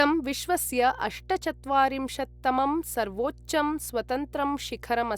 विश्वस्य अष्टचत्वारिंशत्तमं सर्वोच्चं स्वतन्त्रं शिखरम्